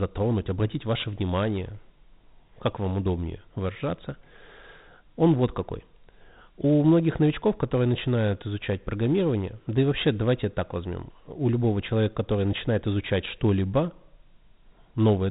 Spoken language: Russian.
затронуть, обратить ваше внимание, как вам удобнее выражаться, он вот какой. У многих новичков, которые начинают изучать программирование, да и вообще давайте так возьмем, у любого человека, который начинает изучать что-либо новое